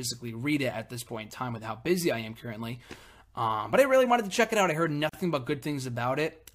physically read it at this point in time with how busy I am currently. Um, but I really wanted to check it out. I heard nothing but good things about it.